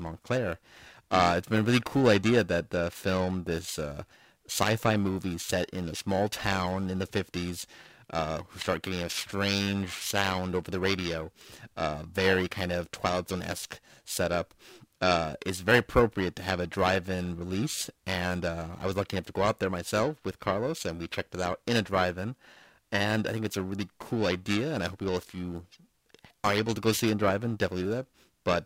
Montclair. Uh, it's been a really cool idea that the film, this uh, sci-fi movie set in a small town in the 50s, uh, who start getting a strange sound over the radio, uh, very kind of Twilight Zone esque setup, uh, is very appropriate to have a drive in release. And uh, I was lucky enough to go out there myself with Carlos, and we checked it out in a drive in. And I think it's a really cool idea, and I hope you all, if you are able to go see and drive in, definitely do that. But